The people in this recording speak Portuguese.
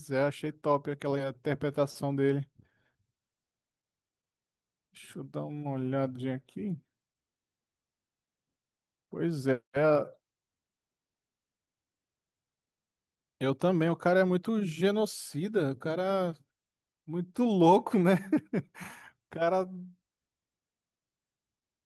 é, achei top aquela interpretação dele. Deixa eu dar uma olhadinha aqui. Pois é, eu também. O cara é muito genocida. O cara é muito louco, né? O cara.